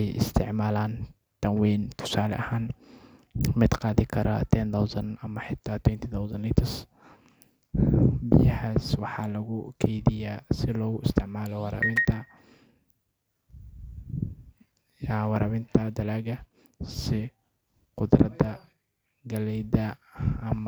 isticmaalaan taan ka weyn, tusaale ahaan mid qaadi kara ten thousand ama xitaa twenty thousand litres. Biyahaas waxaa lagu keydiyaa si loogu isticmaalo waraabinta dalagga sida khudaarta, galleyda, ama